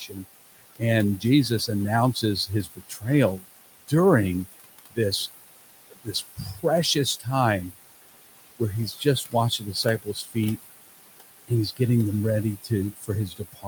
and jesus announces his betrayal during this this precious time where he's just washed the disciples' feet and he's getting them ready to for his departure.